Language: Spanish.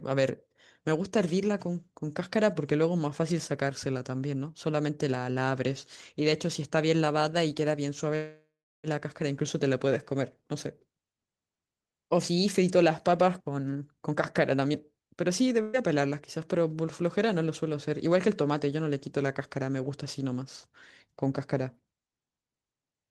a ver, me gusta hervirla con, con cáscara porque luego es más fácil sacársela también, ¿no? Solamente la, la abres. Y de hecho, si está bien lavada y queda bien suave la cáscara, incluso te la puedes comer, no sé. O si frito las papas con, con cáscara también. Pero sí, debería pelarlas quizás, pero por flojera no lo suelo hacer. Igual que el tomate, yo no le quito la cáscara, me gusta así nomás, con cáscara.